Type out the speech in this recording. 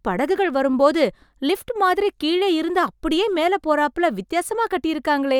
படகுகள் வரும்போது, லிஃப்ட் மாதிரி கீழயிருந்து அப்டியே மேல போறாப்பல, வித்யாசமா கட்டியிருக்காங்களே..!